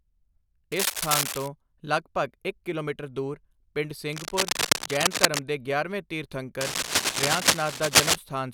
ਇਸ ਸਥਾਨ ਤੋਂ ਲਗਭਗ ਇੱਕ ਕਿਲੋਮੀਟਰ ਦੂਰ ਪਿੰਡ ਸਿੰਘਪੁਰ, ਜੈਨ ਧਰਮ ਦੇ ਗਿਆਰਵੇਂ ਤੀਰਥੰਕਰ ਸ਼੍ਰੇਆਂਸਨਾਥ ਦਾ ਜਨਮ ਸਥਾਨ